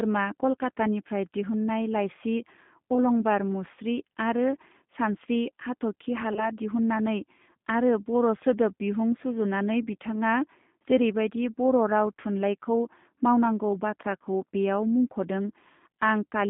नोगोरमा कलकातानिफ्राय दिहुननाय लाइसि अलंबार मुसिरि आरो सानसिरि हाथरखि हाला दिहुननानै आरो बर सोदोब बिहुं सुजुनानै बिथाङा जेरैबादि बर राव थुनलाइखौ मवानांग बाथ्राखौ बेयाव मुंखदों आं कालि